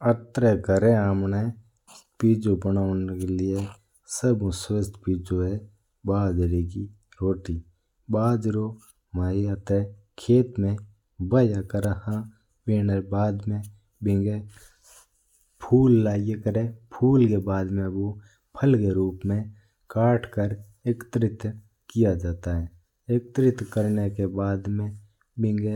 आतरा घर आपणा आता पिज्जो बनवणा वास्ता सभ्यू स्वस्त पिज्जो होया करा है बाजरी री रोटी। बाजरो में आता खेत में बाया करा है इंणा बाद में इंणा फूल लाग्या करा है। बिना बाद में बू फल का रूप में कट र वितरित कियो जवा है। वितरित होण का बाद में बिनो